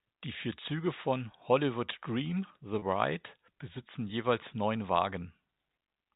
Die vier Züge von "Hollywood Dream: The Ride" besitzen jeweils neun Wagen.